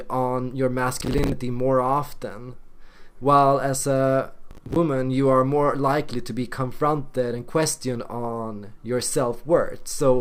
on your masculinity more often, while as a woman, you are more likely to be confronted and questioned on your self worth. So,